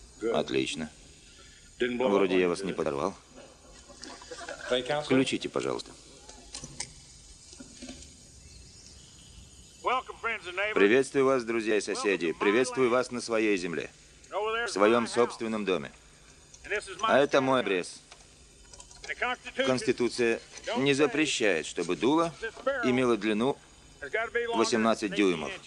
Отлично. Вроде я вас не подорвал. Включите, пожалуйста. Приветствую вас, друзья и соседи. Приветствую вас на своей земле, в своем собственном доме. А это мой обрез. Конституция не запрещает, чтобы дуло имело длину 18 дюймов.